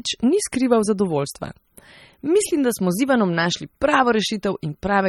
ni skrival zadovoljstva: "Mislim, da smo z Ivanom našli pravo rešitev in pravega